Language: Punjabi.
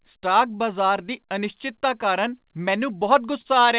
ਸਟਾਕ ਬਾਜ਼ਾਰ ਦੀ ਅਨਿਸ਼ਚਿਤਤਾ ਕਾਰਨ ਮੈਨੂੰ ਬਹੁਤ ਗੁੱਸਾ ਆ